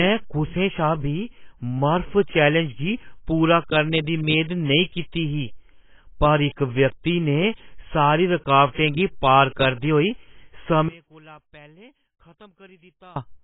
में कुसै शा बी मर्फ चैलेंज गी पूरा करने दी मेद नेईं कीती ही, पर इक व्यक्ति ने सारी रकौटें गी पार करदे होई समें कोला पैह्‌लें खत्म करी दित्ता।